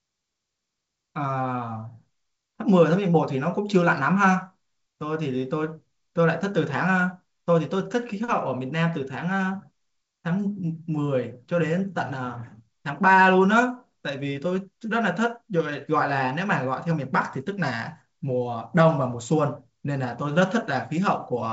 à, tháng mười tháng 11 thì nó cũng chưa lạnh lắm ha tôi thì thì tôi tôi lại thích từ tháng ờ, tôi thì tôi thích khí hậu ở miền Nam từ tháng ờ, tháng 10 cho đến tận à, tháng 3 luôn á tại vì tôi rất là thích rồi gọi là nếu mà gọi theo miền Bắc thì tức là mùa đông và mùa xuân nên là tôi rất thích là khí hậu của